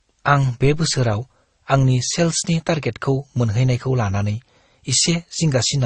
आं बे बोसोराव आंनि सेल्सनि टारगेटखौ मोनहैनायखौ लानानै इसे जिंगासिनानै